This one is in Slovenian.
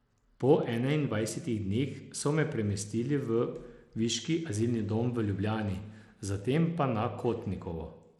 Po enaindvajsetih dneh so me premestili v viški azilni dom v Ljubljani, zatem pa na Kotnikovo.